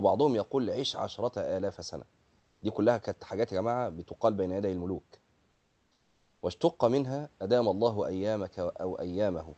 وبعضهم يقول عيش عشرة آلاف سنة دي كلها كانت حاجات يا جماعة بتقال بين يدي الملوك واشتق منها أدام الله أيامك أو أيامه